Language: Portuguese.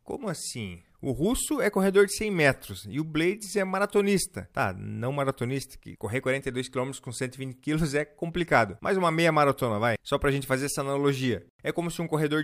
Como assim? O russo é corredor de 100 metros e o Blades é maratonista. Tá, não maratonista, que correr 42 km com 120 kg é complicado. Mas uma meia maratona, vai. Só pra gente fazer essa analogia. É como se um corredor